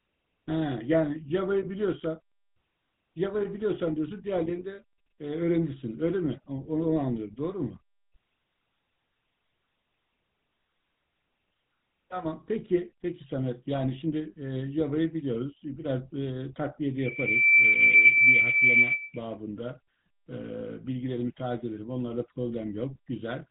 Ha, yani Java'yı biliyorsan Java'yı biliyorsan diyorsun diğerlerini de e, öğrenirsin. Öyle mi? Onu, onu anlıyorum. Doğru mu? Tamam. Peki, peki Samet. Yani şimdi e, Java'yı biliyoruz. Biraz e, takviye de yaparız. E, bir hatırlama babında e, bilgilerimi tazelerim. Onlarda problem yok. Güzel.